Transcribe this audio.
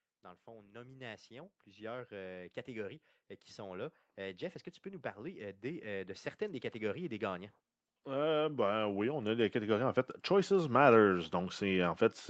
dans le fond, nomination, plusieurs euh, catégories euh, qui sont là. Euh, Jeff, est-ce que tu peux nous parler de certaines des catégories et des gagnants? ben oui, on a des catégories en fait. Choices matters, donc c'est en fait c'est